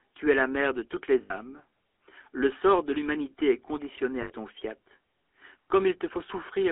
tu es la mère de toutes les âmes, le sort de l'humanité est conditionné ton fiat, comme il te faut souffrir